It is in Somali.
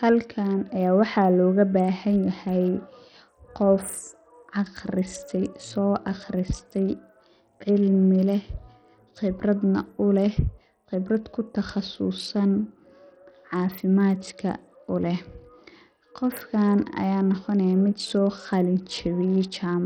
Halkan ee waxa loga bahan yahay qof aqriste, soo aqriste cilmi leh qibrad na u leh, qibrad kutaqasuusan caafimaadka u leh, qofkan aya noqone qof soo qalin jabiye